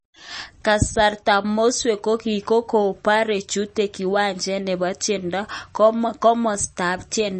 Kasarta Mowzey kokopore chute kiwanjet nepo tiendo, komostap tiendo